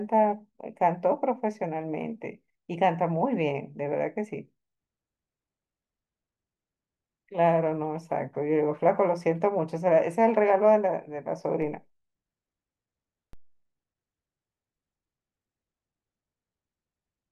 canta, eh, cantó profesionalmente y canta muy bien, de verdad que sí. Claro, no, exacto. Yo digo, flaco, lo siento mucho. será- ese es el regalo de la, de la sobrina.